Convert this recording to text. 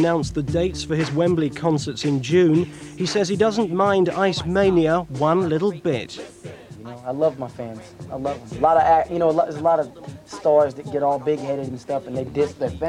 announce the dates for his Wembley concerts in June. He says he doesn't mind Ice Mania one little bit. I love my fans. I love them. A lot of you know, there's a lot of stars that get all big headed and stuff, and they diss their fans,